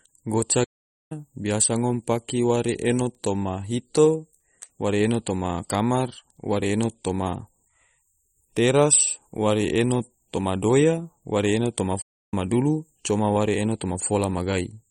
Goca biasa ngom pake wari eno toma hito, wari eno toma kamar, wari eno toma teras, wari eno toma doya, wari eno toma ma dulu, coma wari eno toma fola ma gai